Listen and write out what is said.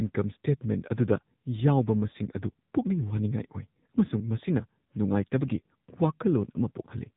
Income statement ꯑꯗꯨꯗ ꯌꯥꯎꯕ ꯃꯁꯤꯡ ꯑꯗꯨ ꯄꯨꯛꯅꯤꯡ ꯋꯥꯅꯤꯡꯉꯥꯏ ꯑꯣꯏ, ꯑꯃꯁꯨꯡ ꯃꯁꯤꯅ ꯅꯨꯡꯉꯥꯏꯇꯕꯒꯤ ꯋꯥꯈꯜꯂꯣꯟ ꯑꯃ ꯄꯣꯛꯍꯜꯂꯤ ꯫